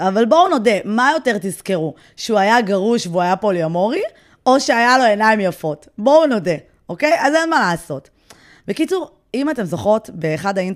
אבל בואו נודה, מה יותר תזכרו? שהוא היה גרוש והוא היה פוליומורי, או שהיה לו עיניים יפות? בואו נודה, אוקיי? אז אין מה לעשות. בקיצור, אם אתם זוכרות, באחד